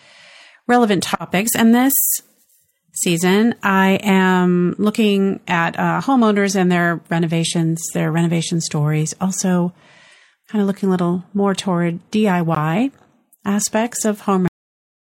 relevant topics. And this season, I am looking at uh, homeowners and their renovations, their renovation stories. Also, kind of looking a little more toward DIY aspects of home